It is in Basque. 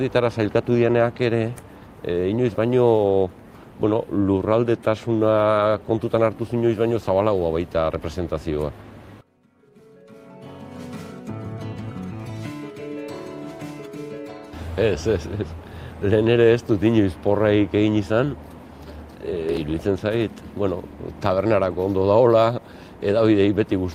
erditara zailkatu dieneak ere, e, inoiz baino, bueno, lurraldetasuna kontutan hartu zu inoiz baino zabalagoa baita representazioa. Ez, ez, ez lehen ere ez dut dino izporraik egin izan, e, iruditzen zait, bueno, tabernarako ondo daola, eda hori beti